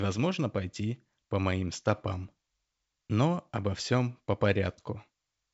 возможно, пойти по моим стопам. Но обо всем по порядку.